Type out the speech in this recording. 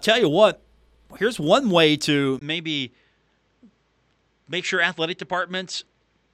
tell you what, here's one way to maybe make sure athletic departments